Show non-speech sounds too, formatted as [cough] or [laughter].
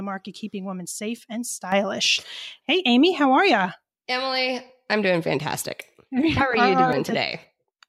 market, keeping women safe and stylish. Hey, Amy, how are ya? Emily, I'm doing fantastic. [laughs] How are you oh, doing today?